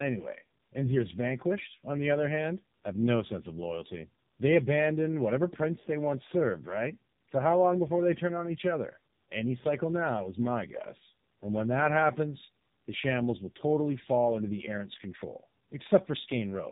anyway. Enzir's vanquished, on the other hand, have no sense of loyalty. They abandon whatever prince they once served, right? So how long before they turn on each other? Any cycle now is my guess. And when that happens, the shambles will totally fall under the errant's control. Except for Skane Row.